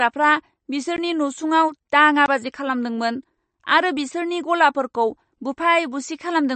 बिसोरनि नसुङाव दाङाबाजि खालामदोंमोन आरो बिसोरनि गलाफोरखौ बुफाय बुसि खालामदोंमोन,